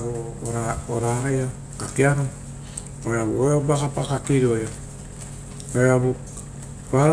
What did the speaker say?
vo orara kakiaro, oeauu, oevu vagapa kaki roia oeavu